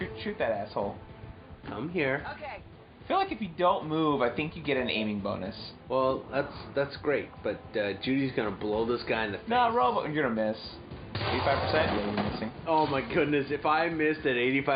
Shoot, shoot that asshole. Come here. Okay feel like if you don't move, I think you get an aiming bonus. Well, that's that's great, but uh, Judy's gonna blow this guy in the face. No, nah, roll, you're gonna miss. 85%? Yeah, missing. Oh my goodness, if I missed at